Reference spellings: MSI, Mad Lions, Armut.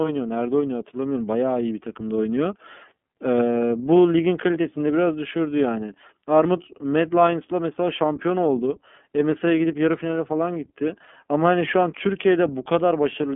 oynuyor? Nerede oynuyor hatırlamıyorum. Bayağı iyi bir takımda oynuyor. Ee, bu ligin kalitesini de biraz düşürdü yani. Armut Mad Lions'la mesela şampiyon oldu. MSI'ye gidip yarı finale falan gitti. Ama hani şu an Türkiye'de bu kadar başarılı